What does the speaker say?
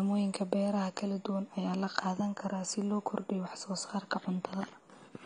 Farsamooyinka beeraha kala duwan ayaa la qaadan karaa si loo kordhiyo wax soo saarka cuntada.